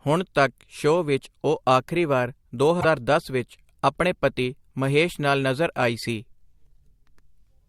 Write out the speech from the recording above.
ਹੁਣ ਤੱਕ ਸ਼ੋਅ ਵਿੱਚ ਉਹ ਆਖਰੀਵਾਰ ਦੋ ਹਜ਼ਾਰ ਦਸ ਵਿੱਚ ਆਪਣੇ ਪਤੀ ਮਹੇਸ਼ ਨਾਲ ਨਜ਼ਰ ਆਈ ਸੀ।